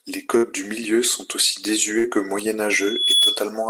Les codes du Milieu sont aussi désuets que moyenâgeux et totalement